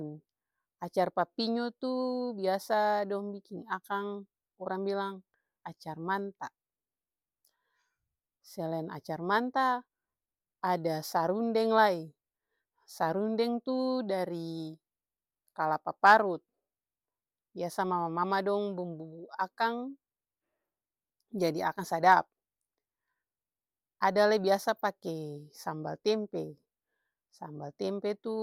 acar papinyo tuh biasa dong biking akang orang bilang acar manta. Selain acar manta ada sarundeng lai, sarundeng tuh dari kalapa parut biasa mama dong bumbu-bumbu akang jadi akang sadap. Ada lai biasa pake sambal tempe, sambal tempe tuh.